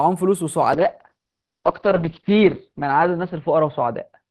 معاهم فلوس وسعداء اكتر بكتير من عدد الناس الفقراء وسعداء